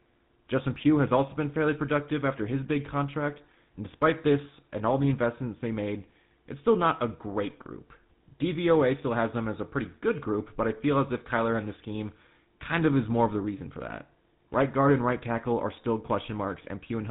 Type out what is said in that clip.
Justin Pugh has also been fairly productive after his big contract, and despite this and all the investments they made, it's still not a great group. DVOA still has them as a pretty good group, but I feel as if Kyler and the scheme kind of is more of the reason for that. Right guard and right tackle are still question marks, and Pugh and